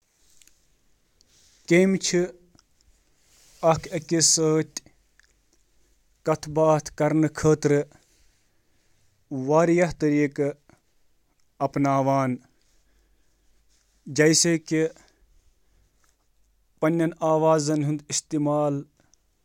کتھ باتھ کرنہٕ خٲطرٕ گاش